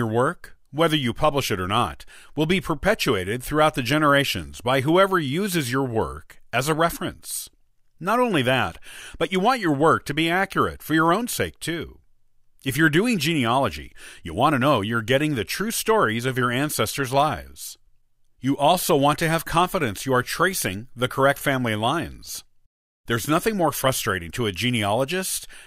your work, whether you publish it or not, will be perpetuated throughout the generations by whoever uses your work as a reference. Not only that, but you want your work to be accurate for your own sake, too. If you're doing genealogy, you want to know you're getting the true stories of your ancestors' lives. You also want to have confidence you are tracing the correct family lines. There's nothing more frustrating to a genealogist,